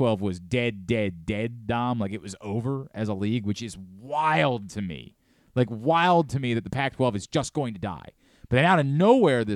12 was dead, dead, dead, Dom. Like it was over as a league, which is wild to me. Like, wild to me that the Pac 12 is just going to die. But then out of nowhere this